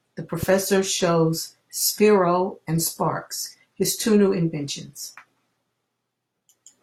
The Professor shows Spyro and Sparx his two new inventions.